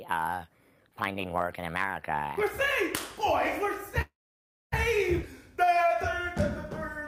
uh, finding work in America. We're saved, boys. We're saved. And